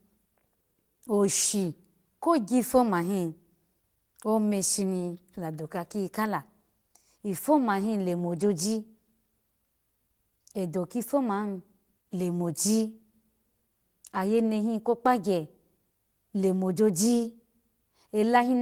oshi ko gifoma hin omeshini ala do ka kiyikala, ifoma nin lemojoji edo kifoma lemoji, ayene hin ko kpayya lemojoji, elahin